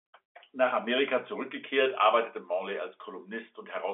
Nach Amerika zurückgekehrt, arbeitete Morley als Kolumnist und